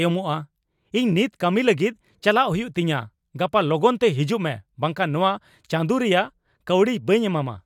ᱛᱟᱭᱚᱢᱚᱜᱼᱟ ? ᱤᱧ ᱱᱤᱛ ᱠᱟᱹᱢᱤ ᱞᱟᱹᱜᱤᱫ ᱪᱟᱞᱟᱜ ᱦᱩᱭᱩᱜ ᱛᱤᱧᱟᱹ ! ᱜᱟᱯᱟ ᱞᱚᱜᱚᱱ ᱛᱮ ᱦᱤᱡᱩᱜ ᱢᱮ ᱵᱟᱝᱠᱷᱟᱱ ᱱᱚᱶᱟ ᱪᱟᱸᱫᱩ ᱨᱮᱭᱟᱜ ᱠᱟᱹᱣᱰᱤ ᱵᱟᱹᱧ ᱮᱢᱟᱢᱟ ᱾